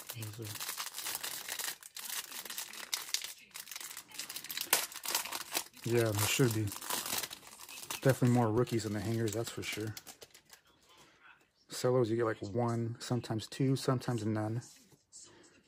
Yeah, there should be. Definitely more rookies in the hangers, that's for sure solos, you get like one, sometimes two, sometimes none.